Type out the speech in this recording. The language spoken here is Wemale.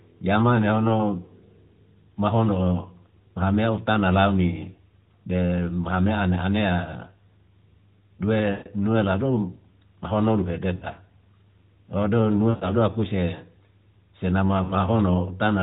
yamane hono mahono mahame utana launi de mahame ane anea due nu ela do maho nolu he deka. Odo nu ado akuise senama mahono tana